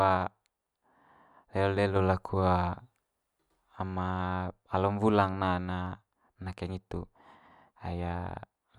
lelo lelo laku am alo wulang na'n nakeng hitu, ai